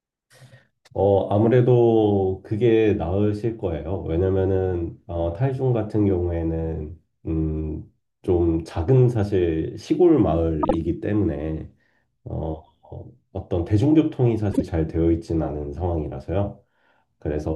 어, 아무래도 그게 나으실 거예요. 왜냐면은, 어, 타이중 같은 경우에는, 음, 좀 작은 사실 시골 마을이기 때문에, 어, 어, 어떤 대중교통이 사실 잘 되어 있진 않은 상황이라서요. 그래서